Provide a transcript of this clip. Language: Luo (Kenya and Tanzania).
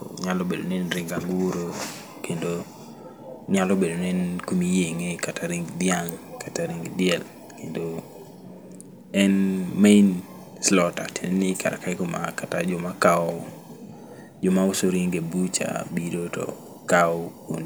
nyalo bedo ni en ring anguro kendo nyalo bedo ni en kuma iyenge kata ring dhiang, kata ring diel. En main slaughter tiendeni kar kae kata joma kao, joma uso ringo e butcher[sc] biro to kao kuonde